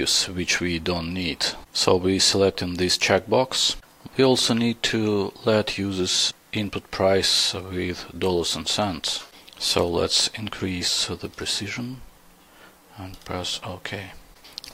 which we don't need. So we select in this checkbox. We also need to let users input price with dollars and cents. So let's increase the precision and press OK.